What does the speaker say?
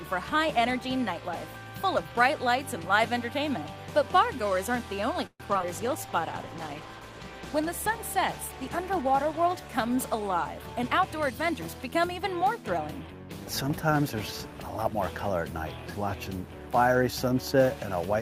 for high energy nightlife, full of bright lights and live entertainment. But bar goers aren't the only crawlers you'll spot out at night. When the sun sets, the underwater world comes alive, and outdoor adventures become even more thrilling. Sometimes there's a lot more color at night. Watching fiery sunset and a white